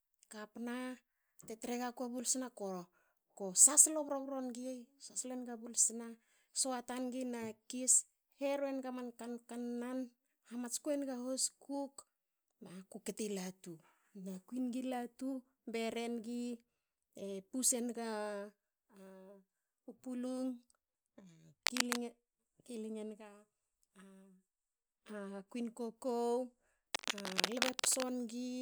Kapna te tre gaku a bulsna ko. ko saslo bro bro ngi. soata ngi na kis. heru engi aman kan kannan. hamatsku enga hoskuk. naku li latu. na kui ngi latu bere ngi. e pus enga u pulung. kilinge. kiling enga a kuin kokou. halbe pso ngi.